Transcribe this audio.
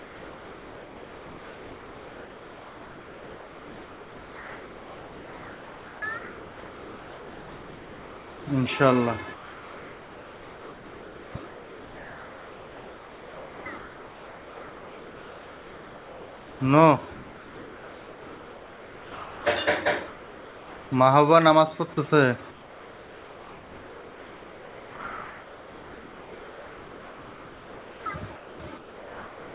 ইনশাল্লাহ ন মাহবা নামাজ পড়তেছে